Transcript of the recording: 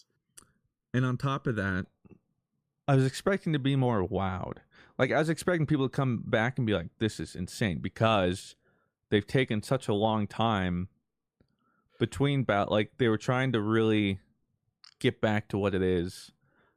And on top of that, I was expecting to be more wowed. Like I was expecting people to come back and be like, "This is insane," because they've taken such a long time between bat. Like they were trying to really get back to what it is